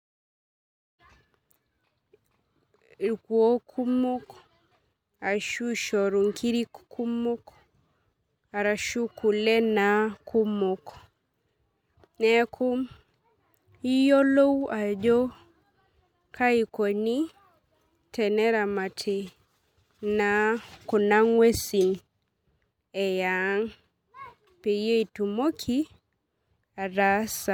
ninche irkuon kumok ashu nkirik kumok ashu kule kumok neaku iyiolou ajo kaikuni teneramati kuna ngwesi eang peitumoki ataasa